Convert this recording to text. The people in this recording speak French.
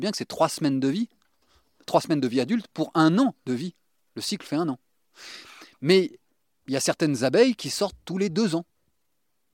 bien que c'est trois semaines de vie, trois semaines de vie adulte pour un an de vie. Le cycle fait un an. Mais il y a certaines abeilles qui sortent tous les deux ans.